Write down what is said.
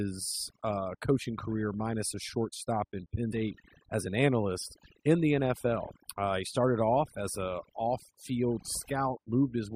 his uh, coaching career, minus a short stop in Penn State as an analyst in the NFL. Uh, he started off as a off-field scout, moved his